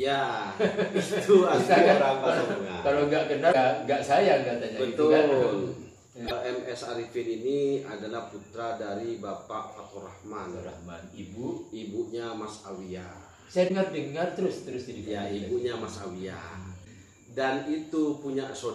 Ya, itu asli orang Pasongsongan. Kalau nggak kenal nggak nggak sayang katanya. Betul. Gitu kan? Eh, MS Arifin ini adalah putra dari Bapak Fatur Rahman. Rahman. Ibu? Ibunya Mas Awiyah. Saya dengar-dengar terus terus jadi. Ya, ibunya Mas Awiyah. Dan itu punya